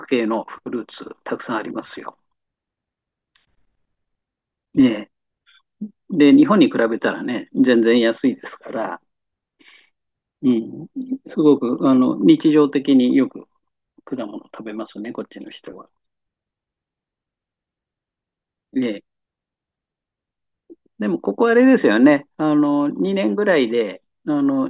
系のフルーツたくさんありますよ。ねえ。で、日本に比べたらね、全然安いですから、うん。すごく、あの、日常的によく果物食べますね、こっちの人は。ね。でも、ここあれですよね。あの、2年ぐらいで、あの、